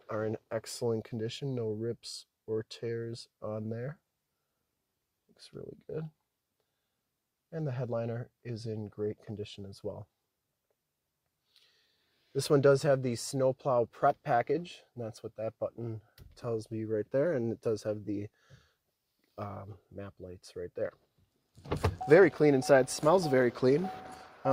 are in excellent condition. No rips or tears on there. Looks really good. And the headliner is in great condition as well. This one does have the snowplow prep package. that's what that button tells me right there. And it does have the um, map lights right there. Very clean inside, smells very clean. I